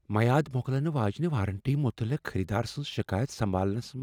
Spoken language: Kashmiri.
میعاد مۄکلنہ واجنہ وارنٹی متعلقخریدار سٕنٛز شکایت سمبھالنس